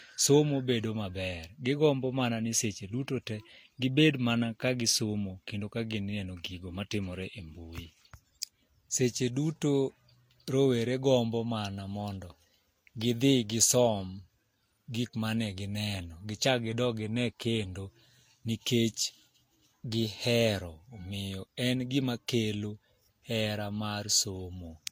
Somo bedo maber gigombo mana ni seche duto te gibed mana ka gisomo kendo gineno gigo matimore e mbui .Seche duto rowere gombo mana mondo gidhi gisom gik mane gineno gichak gidog gine kendo nikech gihero miyo en gima kelo hera mar somo.